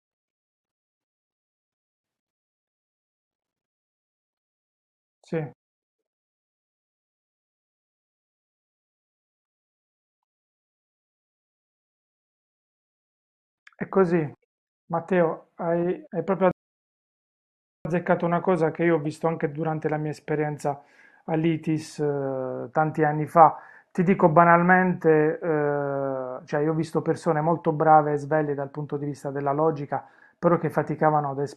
Sì. È così, Matteo, hai, hai proprio azzeccato una cosa che io ho visto anche durante la mia esperienza all'ITIS eh, tanti anni fa. Ti dico banalmente, eh, cioè io ho visto persone molto brave e sveglie dal punto di vista della logica, però che faticavano ad